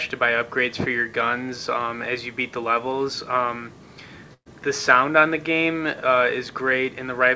to buy upgrades for your guns um, as you beat the levels. Um, the sound on the game uh, is great, and the rifle